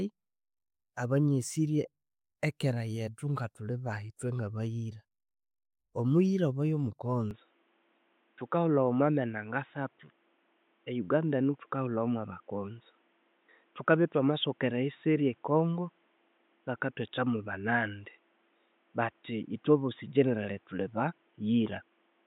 abanyesirye ekera yethu ngathuli bahi ithwe ngabayira. Omuyira obo yomukonzo, thukahulhawa omwamena ngasathu. E Uganda enu thukahulhawa omwabakonzo, thukabya thwamasokera eisirya e congo, bakathwetha mwabanandi, but ithwebosi generally thuli bayira.